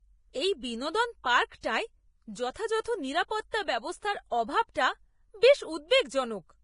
এই বিনোদন পার্কটায় যথাযথ নিরাপত্তা ব্যবস্থার অভাবটা বেশ উদ্বেগজনক।